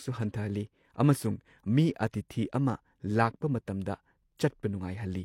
ꯍꯟꯊꯍꯜꯂꯤ ꯑꯃꯁꯨꯡ ꯃꯤ ꯑꯇꯤꯊꯤ ꯑꯃ ꯂꯥꯛꯄ ꯃꯇꯝꯗ ꯆꯠꯄ ꯅꯨꯉꯥꯏꯍꯜꯂꯤ꯫